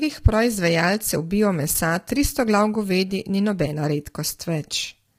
proizvajalcev bio mesa tristo glav govedi ni nobena redkost več.